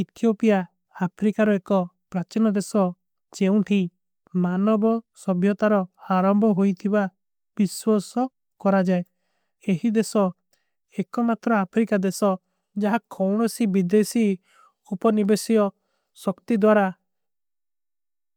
ଇତ୍ଯୋପିଯା ଅଫ୍ରିକାରୋ ଏକ ପ୍ରାଛନ ଦେଶୋ ଜୈଂଧୀ ମାନଵ ସଵ୍ଯୋତାରୋ। ହାରାଂବୋ ହୋଈତିଵା ବିଶ୍ଵସ କରାଜାଏ ଏହୀ ଦେଶୋ ଏକୋ ମାତ୍ର ଅଫ୍ରିକା। ଦେଶୋ ଜାହାଁ କୌନୋଂ ସୀ ବିଦେଶୀ ଉପନିବେଶିଯୋ ସକ୍ତି ଦୋରା